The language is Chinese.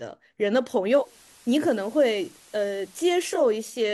的人的朋友，你可能会呃接受一些